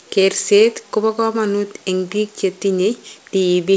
Kerseet kobo komonuut eng' biik chetinye DEB